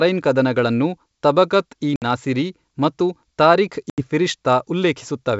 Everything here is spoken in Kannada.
ತರೈನ್ ಕದನಗಳನ್ನು ತಬಕತ್ ಇ ನಾಸಿರಿ ಮತ್ತು ತಾರಿಖ್ ಫಿರಿಶ್ತಾ ಉಲ್ಲೇಖಿಸುತ್ತವೆ.